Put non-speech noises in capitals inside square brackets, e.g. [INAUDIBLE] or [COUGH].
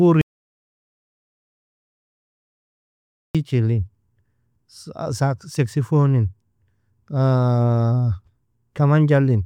Tanborin, kichikichilin, [HESITATION] seksefonin, [HESITATION] kamanjalin.